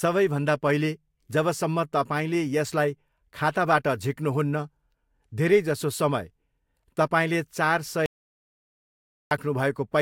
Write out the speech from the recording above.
सबैभन्दा पहिले, जबसम्म तपाईँले यसलाई खाताबाट झिक्नुहुन्न, धेरै जसो समय, तपाईँले चार सय राख्नुभएको